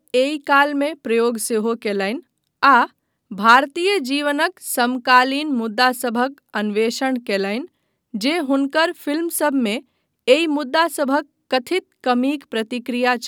एहि कालमे प्रयोग सेहो कयलनि आ भारतीय जीवनक समकालीन मुद्दासभक अन्वेषण कयलनि जे हुनकर फिल्मसभमे एहि मुद्दासभक कथित कमीक प्रतिक्रिया